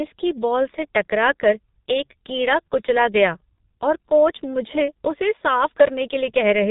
की बॉल से टकरा कर एक कीड़ा कुचला गया और कोच मुझे उसे साफ करने के लिए कह रहे